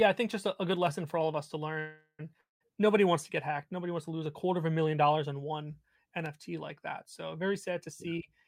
yeah, I think just a, a good lesson for all of us to learn. Nobody wants to get hacked. Nobody wants to lose a quarter of a million dollars on one NFT like that. So very sad to see. Yeah.